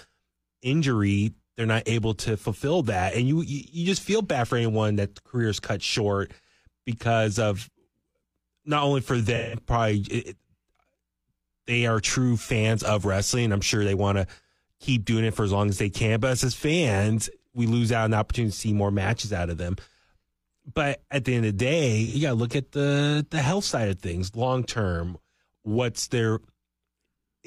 injury, they're not able to fulfill that. And you, you, you just feel bad for anyone that career's cut short because of not only for them, probably it, they are true fans of wrestling. I'm sure they want to keep doing it for as long as they can. But as, fans, we lose out an opportunity to see more matches out of them. But at the end of the day, you got to look at the the health side of things long term. What's their